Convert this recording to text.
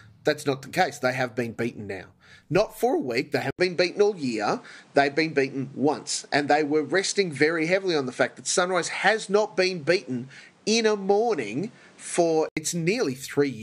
that's not the case. They have been beaten now. Not for a week. They haven't been beaten all year. They've been beaten once. And they were resting very heavily on the fact that Sunrise has not been beaten in a morning for it's nearly three